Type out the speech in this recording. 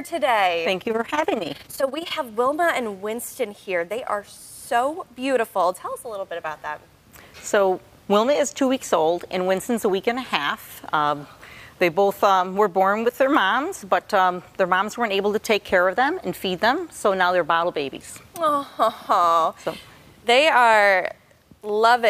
today. Thank you for having me. So we have Wilma and Winston here. They are so beautiful. Tell us a little bit about them. So Wilma is two weeks old, and Winston's a week and a half. Um, they both um, were born with their moms, but um, their moms weren't able to take care of them and feed them, so now they're bottle babies. Oh, so. they are loving